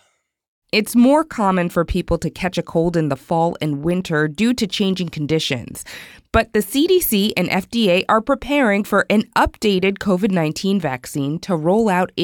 It's more common for people to catch a cold in the fall and winter due to changing conditions. But the CDC and FDA are preparing for an updated COVID 19 vaccine to roll out